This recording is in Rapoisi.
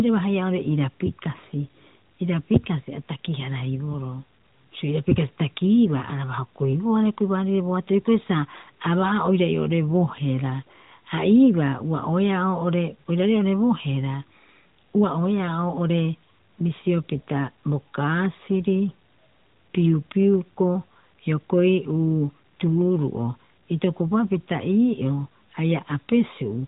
oiraba haia oo'ore irapi kasi- irapi kasi a taki- haraiboroo, bisio irapi kasi takiibaa araba hokoibohara hioko'i baarire boatoi hioko'i sa aba'aa oirai oo'ore bo hera, ha iibaa ua'oea oo'ore oiraarei oo'ore bo hera ua'oea oo'ore bisio pita bo kaasiri, piupiuko hioko'i uu tuurru'o itokopapita ii'oo haia ape'su'u